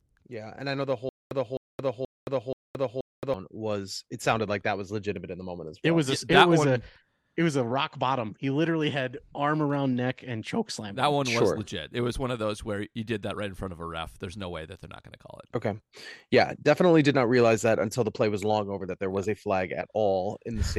Yeah, and I know the holding was. It sounded like that was legitimate in the moment as well. It was. A, it was one... a it was a rock bottom. He literally had arm around neck and choke slam. That one was sure. legit. It was one of those where you did that right in front of a ref. There's no way that they're not going to call it. Okay. Yeah, definitely did not realize that until the play was long over that there was a flag at all in the